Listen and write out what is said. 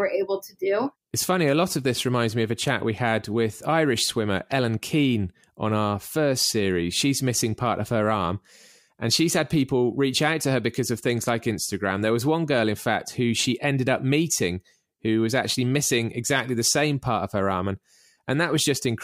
were able to do. It's funny, a lot of this reminds me of a chat we had with Irish swimmer Ellen Keane on our first series. She's missing part of her arm. And she's had people reach out to her because of things like Instagram. There was one girl, in fact, who she ended up meeting who was actually missing exactly the same part of her arm. And, and that was just